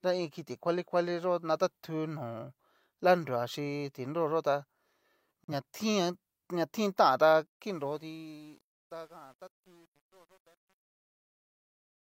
nra iin kiti kuali kuali yó na tatú no lanruachí tinroyo ta ñatian ña tintan kinro tí jan tatu ti nroyo na nachidiku ñati xin